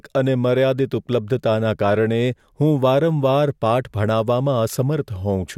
અને મર્યાદિત ઉપલબ્ધતાને કારણે, હું વારંવાર પાઠ ભણાવવામાં અસમર્થ હોઉં